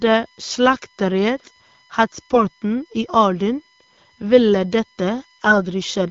slakteriet hatt porten i orden, ville dette aldri skjedd,